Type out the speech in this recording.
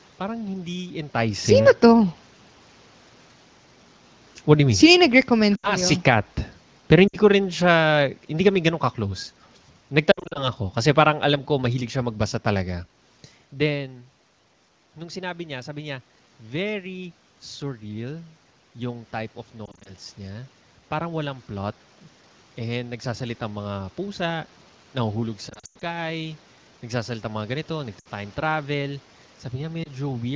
parang hindi enticing. Sino to? What do you mean? Sino nag-recommend sa'yo? Ah, si Kat. Pero hindi ko rin siya, hindi kami ganun ka-close. Nagtanong lang ako kasi parang alam ko mahilig siya magbasa talaga. Then, nung sinabi niya, sabi niya, very surreal yung type of novels niya. Parang walang plot. And eh, nagsasalita mga pusa, nahuhulog sa sky, nagsasalita mga ganito, nagta-time travel. Sabi niya, medyo weird